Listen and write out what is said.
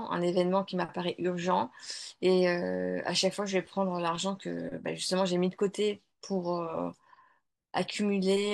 un événement qui m'apparaît urgent. Et euh, à chaque fois, je vais prendre l'argent que bah, justement j'ai mis de côté pour, euh, accumulé